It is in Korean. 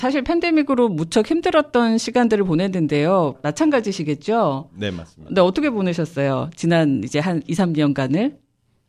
사실 팬데믹으로 무척 힘들었던 시간들을 보냈는데요. 마찬가지시겠죠? 네, 맞습니다. 네, 어떻게 보내셨어요? 지난 이제 한 2, 3년간을?